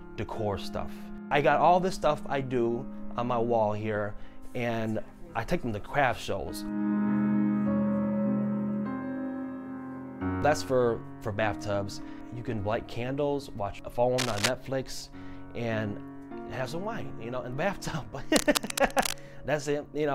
decor stuff. I got all this stuff I do on my wall here, and I take them to craft shows. That's for, for bathtubs. You can light candles, watch a film on Netflix, and have some wine, you know, in the bathtub. That's it, you